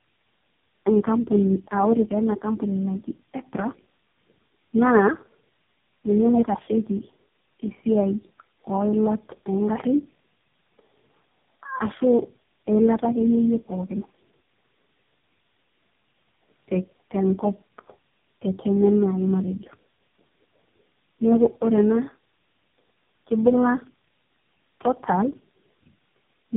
enkampuni, ore taa ena kampuni naji epra naa ninye naitasheki enkampuni oilat oogarin. ashu eilata akeyieyei pookin tenakop te Kenya naji matejo. neeku ore ena kibunga total